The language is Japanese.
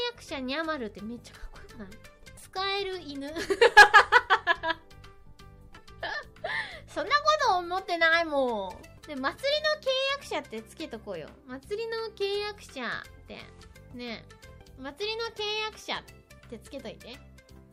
約者ニャマルってめっちゃかっこよくない使える犬 そんなこと思ってないもんで祭りの契約者ってつけとこうよ祭りの契約者ってね祭りの契約者ってつけといて